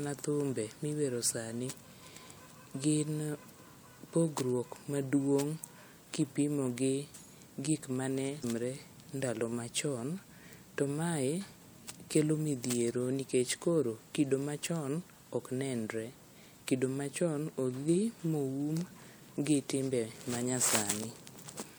mana thumbe miwero sani, gin pogruok maduong' kipimogi gik manetimre ndalo machon. To mae kelo midhiero nikech koro, kido machon ok nenre. Kido machon odhi boum gi timbe manyasani.